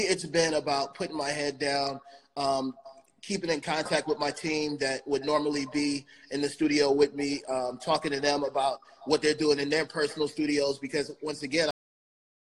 it's been about putting my head down, um, keeping in contact with my team that would normally be in the studio with me, um, talking to them about what they're doing in their personal studios. Because once again,